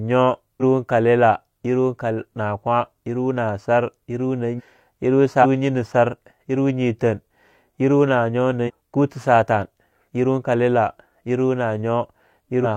nyo, yerwa kalela, yerwa nakwa, yerwa nasar, yerwa nanyir, yerwa yerwa nyenasar, yerwa nyethan, yerwa nanyo kuta satan, yerwa kalela, yerwa nayo yerwa